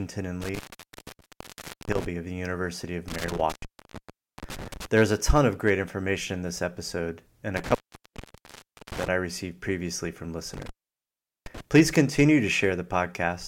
and Kilby of the University of There's a ton of great information in this episode, and I received previously from listeners. Please continue to share the podcast,